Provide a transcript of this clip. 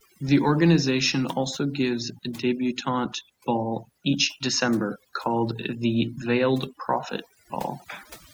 The organization also gives a debutante ball each December called the Veiled Prophet Ball.